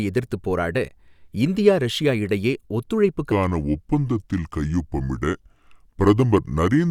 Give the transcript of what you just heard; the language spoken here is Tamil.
எதிர்த்துப் போராட, இந்தியா ரஷ்யா இடையே ஒத்துழைப்புக்கான ஒப்பந்தத்தில் கையொப்பமிட பிரதமர் நரேந்திர